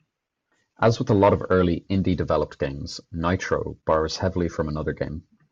As with a lot of early, indie-developed games, "Nitro" borrows heavily from another game.